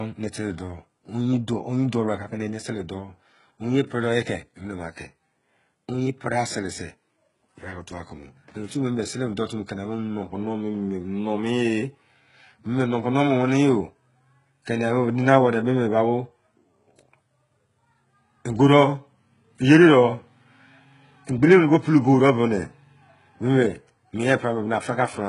eyin doh ke sele doh tamara tce pere-ya sele sei bra tce yoi tha thumo-nomu ye moma-ke nomi wene-yo egodoh geri tce pu-lo bo-dou mene mie pere-fran ha fran